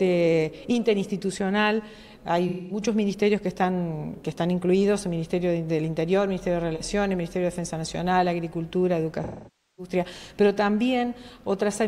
este, interinstitucional. Hay muchos ministerios que están, que están incluidos, el Ministerio del Interior, el Ministerio de Relaciones, el Ministerio de Defensa Nacional, Agricultura, Educación, Industria, pero también otras, eh,